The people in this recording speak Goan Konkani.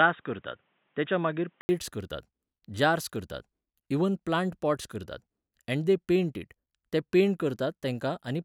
ग्लास करतात, तेच्या मागीर प्लेट्स करतात, जार्स करतात, इव्हन प्लांट पॉट्स करतात, अँड दे पेंट इट, ते पेंट करतात तेंका आनी